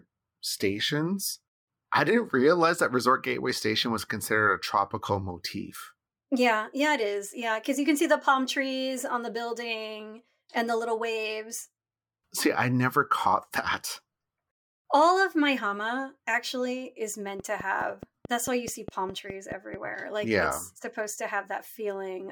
stations. I didn't realize that Resort Gateway Station was considered a tropical motif. Yeah, yeah, it is. Yeah, because you can see the palm trees on the building and the little waves. See, I never caught that. All of Maihama actually is meant to have. That's why you see palm trees everywhere. Like yeah. it's supposed to have that feeling